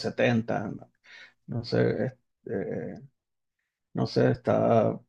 70 no, no sé, es- eh, no sé, está